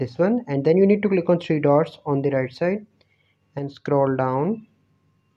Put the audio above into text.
this one and then you need to click on three dots on the right side and scroll down